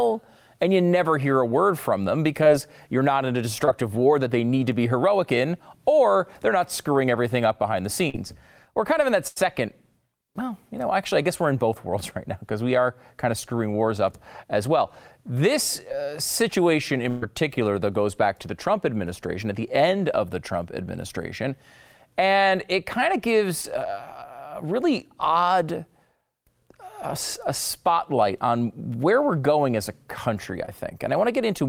and you never hear a word from them because you're not in a destructive war that they need to be heroic in, or they're not screwing everything up behind the scenes. We're kind of in that second well, you know, actually, I guess we're in both worlds right now because we are kind of screwing wars up as well. This uh, situation in particular, though, goes back to the Trump administration, at the end of the Trump administration, and it kind of gives a uh, really odd a, a, spotlight on where we're going as a country, I think. And I want to get into